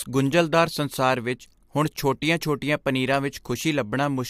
ਗੁੰਝਲਦਾਰ ਸੰਸਾਰ ਵਿੱਚ ਹੁਣ ਛੋਟੀਆਂ ਛੋਟੀਆਂ ਪਨੀਰਾਂ ਵਿੱਚ ਖ਼ੁਸ਼ੀ ਲੱਭਣਾ